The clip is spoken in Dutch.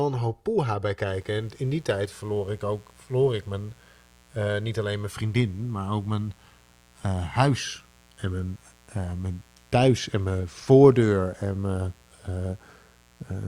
een hoop poeha bij kijken. En in die tijd verloor ik ook. Verloor ik mijn. Eh, niet alleen mijn vriendin, maar ook mijn eh, huis. En mijn, mijn thuis. En mijn voordeur. En mijn. een